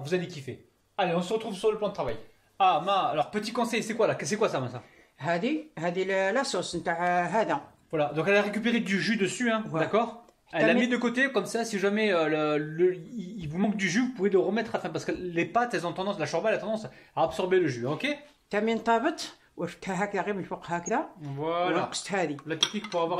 Vous allez kiffer. Allez, on se retrouve sur le plan de travail. Ah, ma, alors petit conseil, c'est quoi là C'est quoi ça, ma ça hadi la sauce نتاع هذا Voilà, donc elle a récupéré du jus dessus, hein, d'accord Elle l'a mis de côté, comme ça, si jamais euh, il vous manque du jus, vous pouvez le remettre la fin. Parce que les pâtes, elles ont tendance, la shorba, elle a tendance à absorber le jus, ok une طابت ou je ne sais pas pourquoi ne sais pas. La technique pour avoir